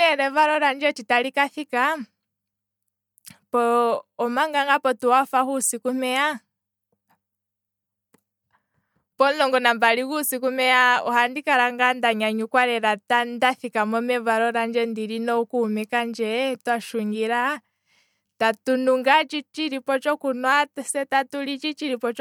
levalo landje sho tali kathika, lopo twelve huusiku mpeya, pomulongo nambali guusiku mpeya ohandi kala ndanyanyukwa ndaathikamo mesiku levalo landje ndili nookuume kandje twashungila, tatunu ngaa sho tshilipo tatshi nuwa, se tatu lipo shoka tshilipo